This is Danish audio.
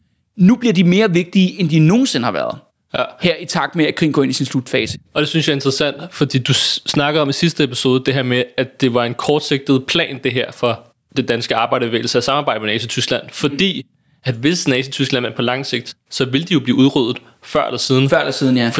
nu bliver de mere vigtige, end de nogensinde har været. Ja. Her i takt med, at krigen går ind i sin slutfase. Og det synes jeg er interessant, fordi du snakker om i sidste episode det her med, at det var en kortsigtet plan det her for det danske arbejderbevægelse at samarbejde med Nazi-Tyskland, mm. fordi at hvis Nazi-Tyskland er på lang sigt, så vil de jo blive udryddet før eller siden. Før eller siden, ja.